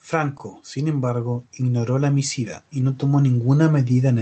Franco, sin embargo, ignoró la misiva y no tomó ninguna medida en ese